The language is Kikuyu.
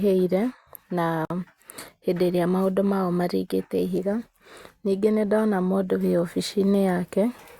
na hĩndĩ ĩrĩa maũndũ mao maringĩte ihiga. Ningĩ nĩndona mũndũ wĩwabici-inĩ yake,